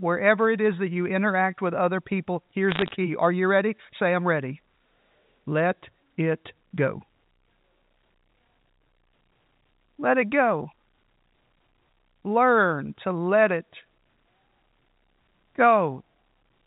wherever it is that you interact with other people. Here's the key. Are you ready? Say, I'm ready. Let it go. Let it go learn to let it go.